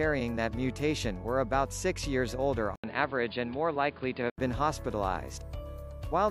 carrying that mutation were about 6 years older on average and more likely to have been hospitalized. While